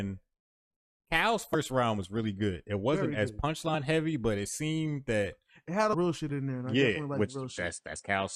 Cal's first round was really good. It wasn't as punchline heavy, but it seemed that it had a real shit in there. yeah, which that's shit. that's Cal's